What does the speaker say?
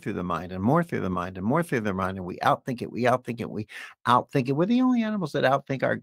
through the mind and more through the mind and more through the mind. And we outthink it, we outthink it, we outthink it. We're the only animals that outthink our